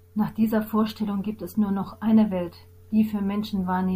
Nach dieser Vorstellung gibt es nur noch eine Welt, die für Menschen